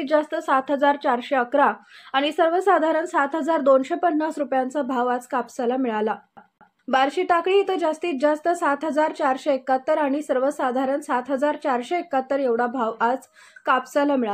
जास्त सात हजार चारशे अकरा आणि सर्वसाधारण सात हजार दोनशे पन्नास रुपयांचा भाव आज कापसाला मिळाला बार्शी टाकळी इथं जास्तीत जास्त सात हजार चारशे एकाहत्तर आणि सर्वसाधारण सात हजार चारशे एकाहत्तर एवढा भाव आज कापसाला मिळाला